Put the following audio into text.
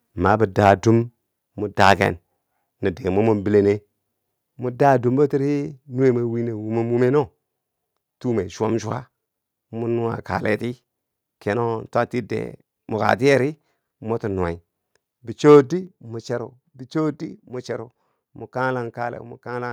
ma bii daa. dum mo daaken na dike mwi mo bilene, mo daa dumbo tiri nuwe mwe wine wumom wume no too mweu chwam chuwa mo nuwa kalehti keno twatide muka tiyeri moti nuwai, bi choot di mo cheru, bichoot di mo cheru, mo kanglang kaleh wo mo kanglanghi